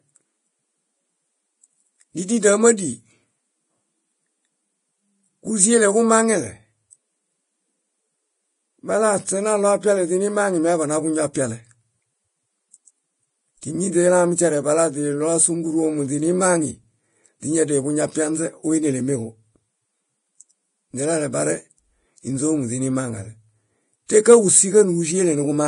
Nídidaamadii, kúzieleġumaŋele, balaaśe naɭoapiale źinimaŋi mañaḃanaḃuñuapiale. Timiźilamitiare balaźiɭo ásunguruo ómu źinimaŋi źiñadianiḃuñapiaźe óinelemeġo. Źiɭalebare ínźomu źinimaŋale tékaġusiġanuġuziele nuġumaŋele.